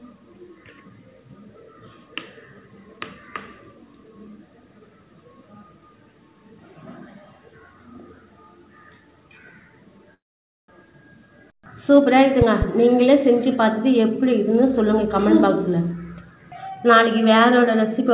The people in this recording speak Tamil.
சூப்பராக இருக்குதுங்க நீங்களே செஞ்சு பார்த்துட்டு எப்படி இருக்குதுன்னு சொல்லுங்கள் கமெண்ட் பாக்ஸில் நாளைக்கு வேறோட ரெசிபியோடு